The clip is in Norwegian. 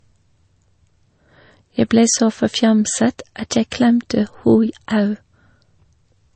- Jeg ble så forfjamset at jeg klemte ho au.